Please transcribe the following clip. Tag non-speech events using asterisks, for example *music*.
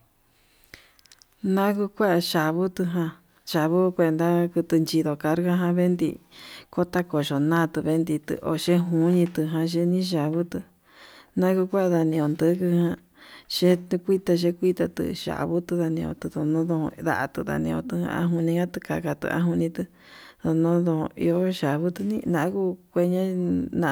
Najukue xhaxhungutu ján changuu kuenta kuu chindo carga ján vendi, kuta koyo natuu vendii oye'e nunitu ján kueni yandituu, ñaniukuada niunduku ján xhedukuta ndukuta tuu chaniu ndon nduku nodon tuu ndatio ndaniutu an *hesitation* gatu kanata, ndunitu ndono ndó iho yanguni nanguu kur